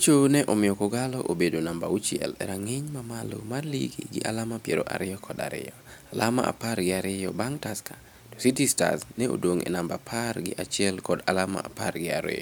ne omiyo K'Ogalo obedo namba auchiel e rang'iny ma malo mar lig gi alama piero ariyo kod ariyo, alama apar gi ariyo bang' Tusker to City Stars ne odong' e namba apar gi achiel kod alama apar gi abiriyo.